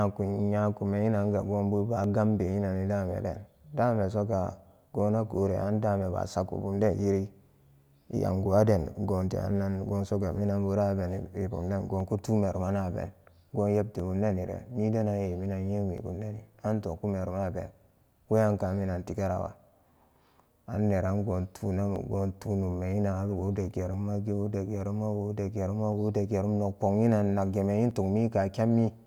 nyaku-nyakume inananga gobuba gambe inani dameden dame soga gona gore andame basaka bumden nyin e anguwaden goteganni go sogu minan bubabeni bumden gokutun merumananben go epti bumdenire midenan e innyime bumdeni anto kumeru maben weyanka minan tigarawa an nerango tuna-go tunum me inan awode gerum age-awode gerum awode gerum nogpoginan inagge tugmika kemmi